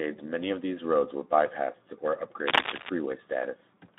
decades many of these roads were bypassed or upgraded to freeway status.